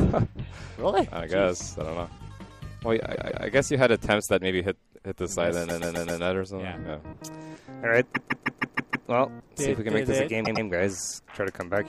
that. really? I Jeez. guess. I don't know. Well, I guess you had attempts that maybe hit hit the side of the net or something. Yeah. yeah. Alright, well, see if we can make this a game, guys. Try to come back